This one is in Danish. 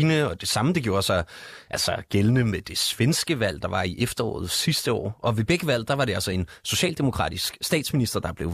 og det samme det gjorde sig altså, gældende med det svenske valg, der var i efteråret sidste år. Og ved begge valg, der var det altså en socialdemokratisk statsminister, der blev